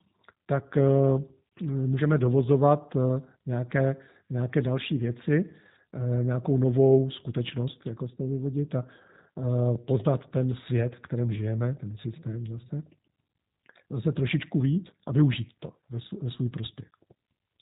tak uh, můžeme dovozovat nějaké, nějaké další věci, nějakou novou skutečnost, jako z toho vyvodit a, Eh, poznat ten svět, v kterém žijeme, ten systém zase, zase trošičku víc a využít to ve svůj, ve svůj prospěch.